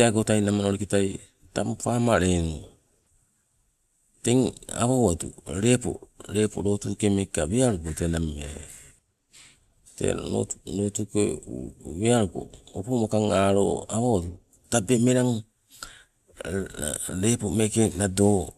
teegoitai namanoliketai tang farmer lenu, teng awa owatu lepo, lepo lotuke meeke wealuko tee nammee teng lotuke wealuko opong wakang alo awa owatu tabeng melang lepo meeke nado